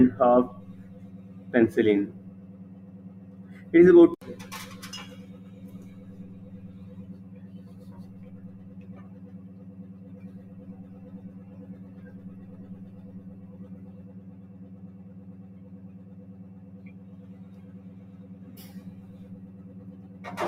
and half penicillin it is about